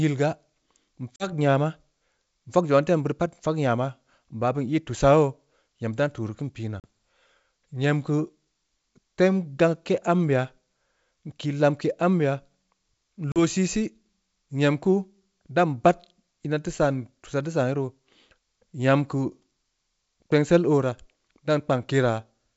yil gaa, nfak nyama, nfak zongha nteu em beu rii pat nfak nyama, nbaa beun ii tussah youw, nyam dan tuu rii keun pii naa, nyam keu tem gakke ambeya, nkii lamke ambeya, nloo sii sih, nyam kuu, dan nbad tussak nteu san ye roo, nyam keu kepngsel oo raa, dan kpang keraa,